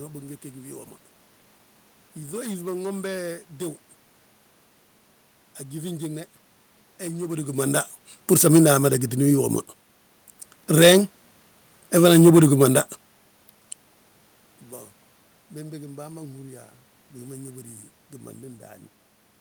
ma bingege gi wii woma. Yíŧoo yíŧi nwombe tiw a gyíŧi gjiŋe he nyóbodi gimana, bbúr samindi amada gitini wii woma. Reeŋ he fana nyóbodi gimanda, mboŋ bembége mbamban húri yaa, bigi ma nyóbodi gimandi ndaani.